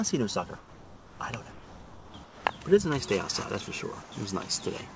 see no soccer. I don't know. But it's a nice day outside, that's for sure. It was nice today.